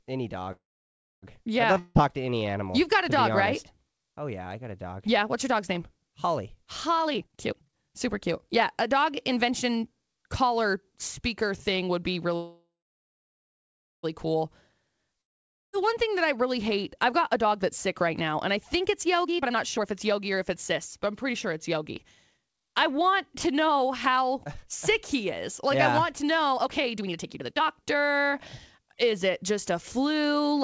any dog. Yeah. I'd love talk to any animal. You've got a dog, right? Oh yeah, I got a dog. Yeah. What's your dog's name? Holly. Holly. Cute. Super cute. Yeah. A dog invention collar speaker thing would be really cool. the one thing that I really hate, I've got a dog that's sick right now, and I think it's Yogi, but I'm not sure if it's Yogi or if it's Sis, but I'm pretty sure it's Yogi. I want to know how sick he is. Like, yeah. I want to know, okay, do we need to take you to the doctor? Is it just a flu?